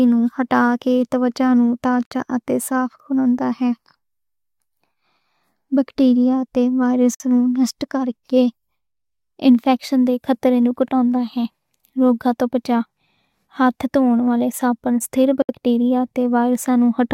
نوں ہٹا کے توچھہ نوں تازہ تے صاف رکھنا ہے۔ بیکٹیریا تے وائرس نوں نَشٹ کر کے انفیکشن دے خطرے نوں کم کرنا ہے۔ بیماریاں توں بچا لئی ہتھ دھوݨ والا صابن ستھِر بیکٹیریا تے وائرس نوں